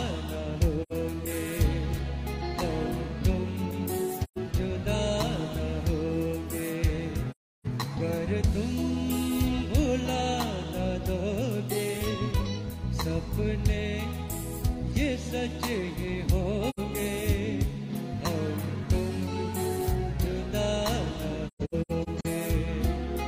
और तुम जुदा तुम भुला दोगे सपने ये सच ही होगे